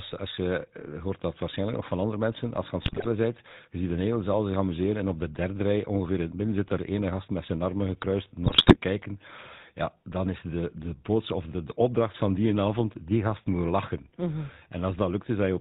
als, als je eh, hoort dat waarschijnlijk, of van andere mensen, als je aan het spelen bent, je ziet een hele zaal zich amuseren en op de derde rij, ongeveer in het midden, zit er ene gast met zijn armen gekruist, nors te kijken. Ja, dan is de, de boodschap, of de, de opdracht van die avond, die gast moet lachen. Mhm. En als dat lukt, is, dat,